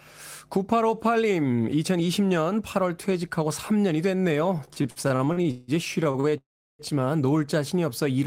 9858님, 2020년 8월 퇴직하고 3년이 됐네요. 집사람은 이제 쉬라고 했지만 놓을 자신이 없어 일을